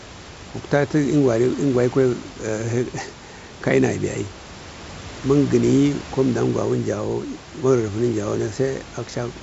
guktatu in əngwai kwaya ai kai nabe ai. Magənəji jawo ko əmdan gwawan jawo, magrarvənən jawona sai